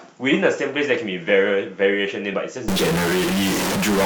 within the same place there can be varia~ variation but it's just generally Jurong